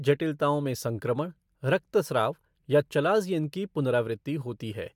जटिलताओं में संक्रमण, रक्तस्राव या चालाज़ियन की पुनरावृत्ति होती है।